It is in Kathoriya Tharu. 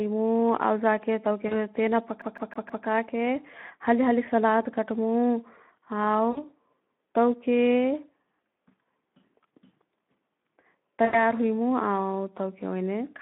पकैमु। आउ जाके तौके तेना पकाके हालीहाली सलाद कट्मु। आउ तौके तयार हुइमु आउ तौके ओईनेन्